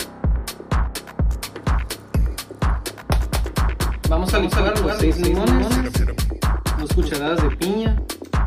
Vamos a licuar los 6 limones, 2 cucharadas de piña